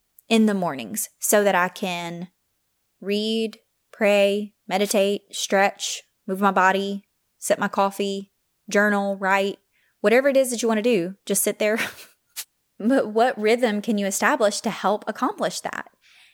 in the mornings so that i can read pray, meditate, stretch, move my body, sip my coffee, journal, write, whatever it is that you want to do, just sit there. but what rhythm can you establish to help accomplish that?